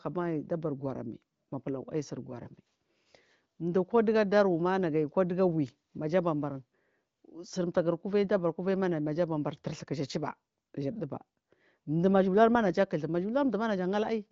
kiban aiy dabar gor amai manfuluwa aiysur goramai ɗukuduga dar wuma duga wiw majaban barin sirtagu kuvaiyi da bba kuvaiyi namaja zan bar tadh kija ciba kija duba dum aji lurma naja kuzunaja